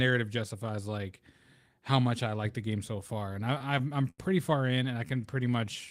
narrative justifies like how much I like the game so far. And I, am pretty far in, and I can pretty much